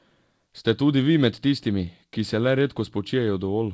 Ste tudi vi med tistimi, ki se le redko spočijejo dovolj?